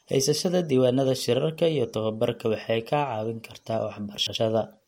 Haysashada diiwaannada shirarka iyo tababarka waxay kaa caawin kartaa waxbarashada.